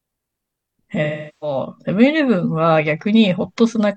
えと、セブンイレブンは逆にホットスナッ